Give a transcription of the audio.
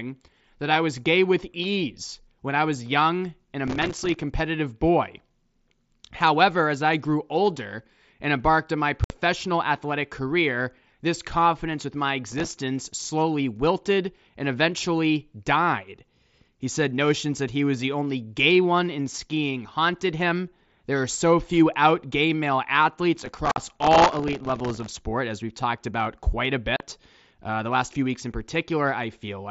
that I was gay with ease when I was young, an immensely competitive boy. However, as I grew older and embarked on my professional athletic career, this confidence with my existence slowly wilted and eventually died. He said notions that he was the only gay one in skiing haunted him. There are so few out gay male athletes across all elite levels of sport, as we've talked about quite a bit uh, the last few weeks in particular, I feel